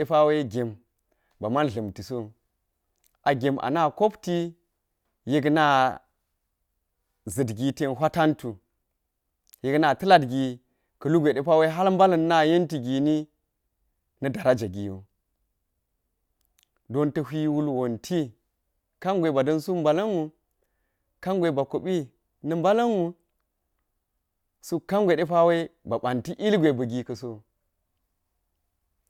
depawe gem ba man dla̱mti so wu a gem ana kopti yek na za̱t gi ten hwa tantu yek na talad gi ka̱ lugwe hal mbala̱n na yenti gini na̱ daraja gini don ta̱ hwi wul wonti kangwe ba da̱n suk mbala̱n wu kangwe ba koɓi na̱ mbala̱n wu suk kangwe depawe ba ɓanti ilgwe ba̱ gika̱so wu,